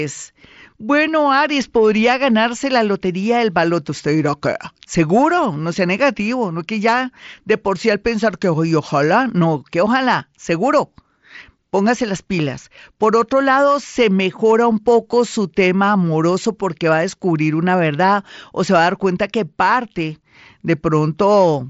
Bueno, Aries, podría ganarse la lotería del baloto. Usted dirá seguro, no sea negativo, no que ya de por sí al pensar que ojalá, no, que ojalá, seguro póngase las pilas. Por otro lado, se mejora un poco su tema amoroso porque va a descubrir una verdad o se va a dar cuenta que parte de pronto